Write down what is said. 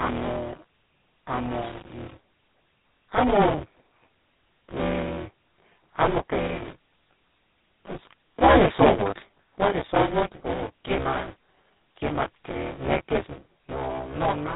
amo amo amo pues cuali souatl o quemah quiniquis nononah